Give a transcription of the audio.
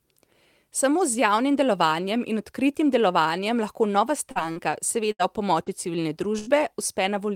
Samo z javnim delovanjem in odkritim delovanjem lahko nova stranka, seveda ob pomoči civilne družbe, uspe na